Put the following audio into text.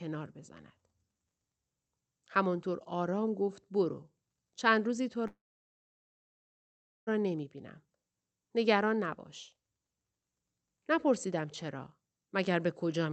کنار بزند. همانطور آرام گفت برو. چند روزی تو را نمی بینم. نگران نباش. نپرسیدم چرا. مگر به کجا